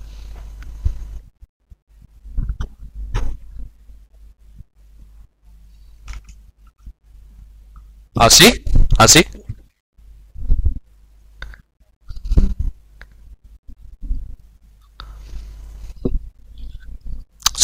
¿Ah, sí? ¿Ah, sí?